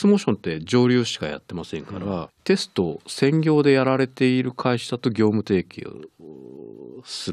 スモーションって上流しかやってませんから、うん、テスト専業でやられている会社と業務提携をす